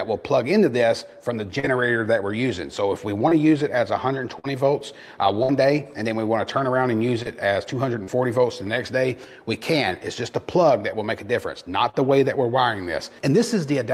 will plug into this from the generator that we're using. So if we wanna use it as 120 volts uh, one day, and then we wanna turn around and use it as 240 volts the next day, we can. It's just a plug that will make a difference, not the way that we're wiring this. And this is the